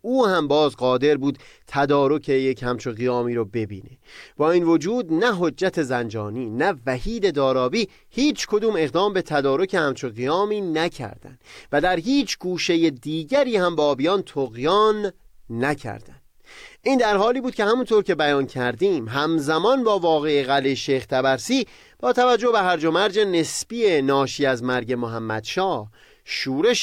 او هم باز قادر بود تدارک یک همچو قیامی رو ببینه با این وجود نه حجت زنجانی نه وحید دارابی هیچ کدوم اقدام به تدارک همچو قیامی نکردند و در هیچ گوشه دیگری هم بابیان آبیان تقیان نکردند این در حالی بود که همونطور که بیان کردیم همزمان با واقع قلعه شیخ تبرسی با توجه به هرج و مرج نسبی ناشی از مرگ محمد شاه شورش